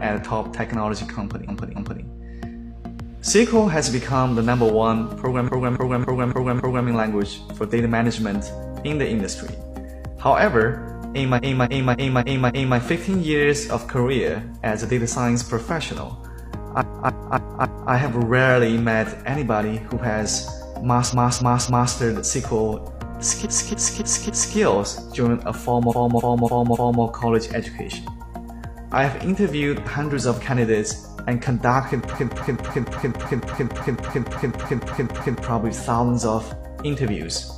at a top technology company. SQL has become the number one programming language for data management in the industry. However, in my 15 years of career as a data science professional, I have rarely met anybody who has mastered SQL skills during a formal college education. I have interviewed hundreds of candidates and conducted probably thousands of interviews